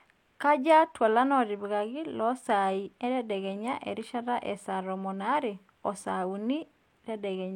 kaaja twalan otipikaki losaai etadekenya erishata esaa tomon aare oo saa uni tadekenya